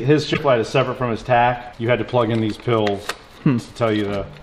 his shift light is separate from his tach, you had to plug in these pills hmm. to tell you to,